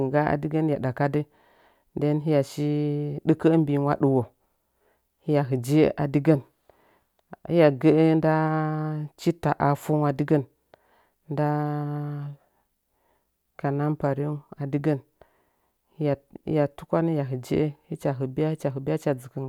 gi ngga a adigən hiya da kadɨ den hiya shi dɨkə’ə mbi’iu ngwa ɗɨwo hiya hɨgə’ə adigən hiya gə’ə ndaa di ta afongwa aɗigən ndaa kanan pareungwa digən hiya hiya tukwan hiya hɨja’a hɨcha hɨbya hɨcha hɨbya, hɨcha dəɨkə